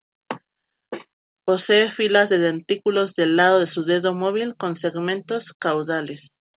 Posee filas de dentículos del lado de su dedo móvil con segmentos caudales.